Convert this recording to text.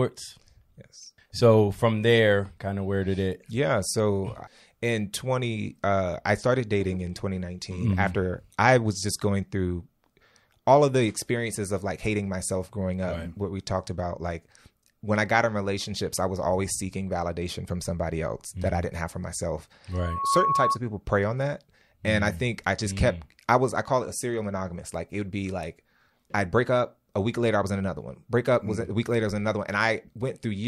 shorts. Yes. So from there, kind of where did it? Yeah. So in 20 uh, i started dating in 2019 mm-hmm. after i was just going through all of the experiences of like hating myself growing up, right. what we talked about, like when I got in relationships, I was always seeking validation from somebody else mm that I didn't have for myself. Right. Certain types of people prey on that. And mm I think I just mm. kept, I was, I call it a serial monogamous. Like it would be like, I'd break up. A week later, I was in another one. Break up was mm. a week later, I was in another one. And I went through